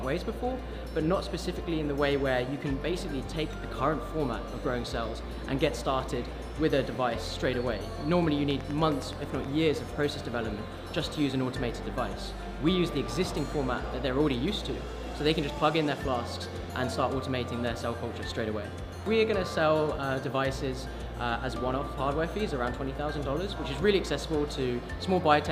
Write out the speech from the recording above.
ways before, but not specifically in the way where you can basically take the current format of growing cells and get started with a device straight away. Normally you need months, if not years, of process development just to use an automated device. We use the existing format that they're already used to, so they can just plug in their flasks and start automating their cell culture straight away. We are going to sell uh, devices uh, as one-off hardware fees, around $20,000, which is really accessible to small biotech